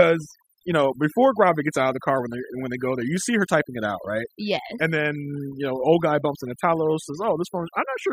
Because you know, before Gravik gets out of the car when they when they go there, you see her typing it out, right? Yes. And then you know, old guy bumps into Talos, says, "Oh, this phone." I'm not sure